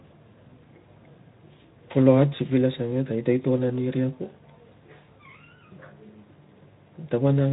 kolo hard si bil asukang ke ta itoiton ani ria pok. Kan ta van, a